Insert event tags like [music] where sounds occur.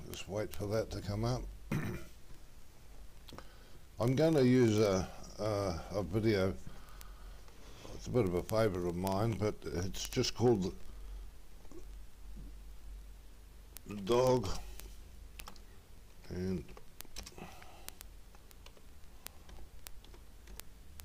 just wait for that to come up [coughs] I'm going to use a, a, a video it's a bit of a favourite of mine, but it's just called the dog and